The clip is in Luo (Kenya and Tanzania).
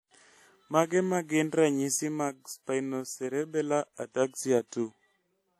Mage magin ranyisi mag Spinocerebellar ataxia 2?